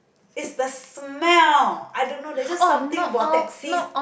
is the smell I don't know there's just something about taxis